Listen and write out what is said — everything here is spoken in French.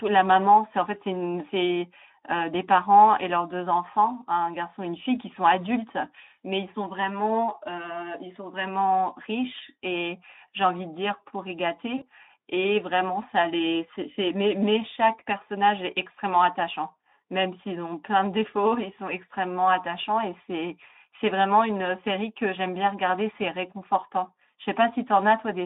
la maman, c'est en fait c'est une- c'est euh, des parents et leurs deux enfants, un garçon et une fille, qui sont adultes, mais ils sont vraiment, euh, ils sont vraiment riches et j'ai envie de dire pourri gâtés. Et vraiment, ça les, c'est, c'est- mais, mais chaque personnage est extrêmement attachant. Même s'ils ont plein de défauts, ils sont extrêmement attachants et c'est, c'est vraiment une série que j'aime bien regarder, c'est réconfortant. Je sais pas si t'en as, toi, des